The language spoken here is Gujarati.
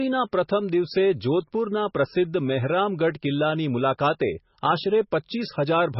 પ્રથમ દિવસે, જોધપુરના પ્રસિદ્ધ મહેરામગઢ કિલ્લાની મુલાકાતે, આશરે પચ્ચીસ હજાર